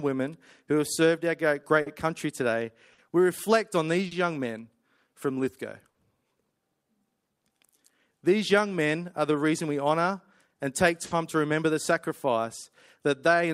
women who have served our great country today. We reflect on these young men from Lithgow. These young men are the reason we honour and take time to remember the sacrifice that they